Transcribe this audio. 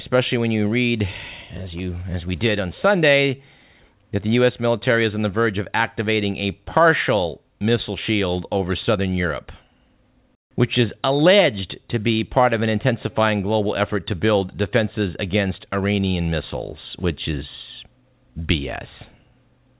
especially when you read, as you as we did on Sunday, that the U.S. military is on the verge of activating a partial missile shield over southern Europe, which is alleged to be part of an intensifying global effort to build defenses against Iranian missiles, which is BS.